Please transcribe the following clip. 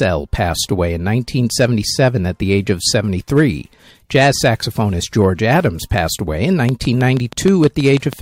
passed away in 1977 at the age of 73. Jazz saxophonist George Adams passed away in 1992 at the age of